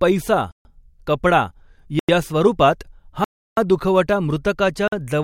पैसा, कपडा या स्वरूपात हा दुखवटा मृतकाच्या